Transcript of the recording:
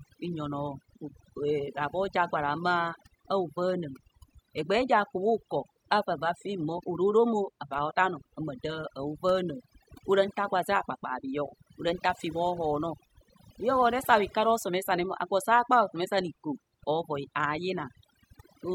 noo ao rabbar ja gwa raa mo avaana egbee ja kubhu okoor avava fiu bho oro arom avaa otaa noo ama daa aovaana ora nta gwa zee akpakpss bhiyo ora ntaa fi bho hrono bhiyo re sa biku aras osomesane mo agwo saa kpaa odomesane iko ovoi aayinsi so